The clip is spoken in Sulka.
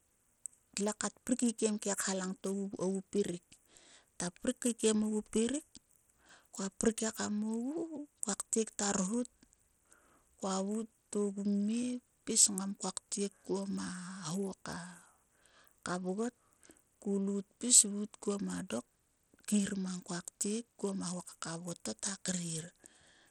tle kat prik ikiem ke kha langto ogu puirik. Ta prik ekam puirik. kua prik ekam ogu kua ktiek ta rhut. kua vuut ogu mmie pis kngam kua ktiek kuo ma ho ka kavgot. Ko lu tpis vuut kuo ma dok. kiir mang kua ktiek kuo ma ho ka kavgot to ta krir.